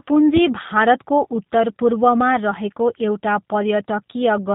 चेरापुन्जी भारतको उत्तरपूर्वमा रहेको एउटा पर्यटकीय